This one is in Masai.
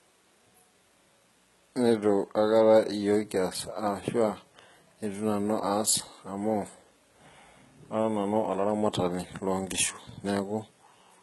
neitu aikata eyiook kias aashu aa ietu nanu aas amu ara nanu olaramatani loo nkishu, neeku